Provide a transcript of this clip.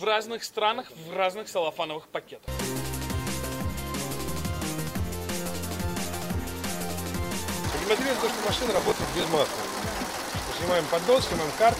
разных странах, в разных салофановых пакетах. Проблематично то, что машина работает без масла. Мы снимаем поддон, снимаем карты,